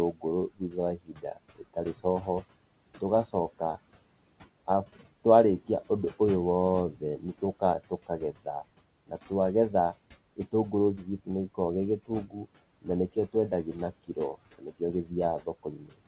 gĩtũngũrũ thutha wa ihinda rĩtarĩ coho. Tũgacoka twarĩkia ũndũ ũyũ woothe, nĩtũkaga tũkagetha, na twagetha, gĩtũngũrũ gĩkĩ gitũ nĩgĩkoragwo gĩ gĩtungu, na nĩkĩo twendagia na kiro, na nĩkĩo gĩthiaga thoko-inĩ.